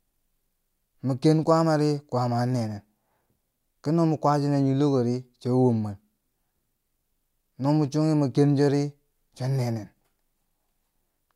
mun ken kwama ri kwama an nenen kino mun kwa chinen yilokori chan wombwen no mun sugi mun ken chori chon nenen